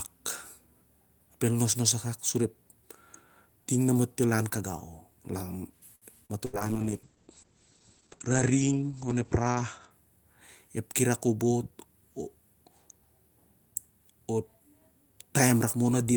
sur ting na me't el an ka gau. Matol lan onep raring onep rah o ep kirai kabot o ep taem rak moh na